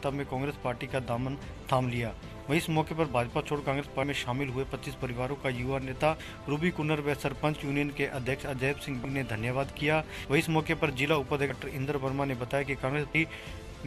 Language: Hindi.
में कांग्रेस पार्टी का दामन थाम लिया वहीं इस मौके पर भाजपा छोड़ कांग्रेस पार्टी में शामिल हुए 25 परिवारों का युवा नेता रूबी कुन्नर व सरपंच यूनियन के अध्यक्ष अजय सिंह बणिक ने धन्यवाद किया वहीं इस मौके पर जिला उपाध्यक्ष डॉक्टर इंद्र वर्मा ने बताया कि कांग्रेस पार्टी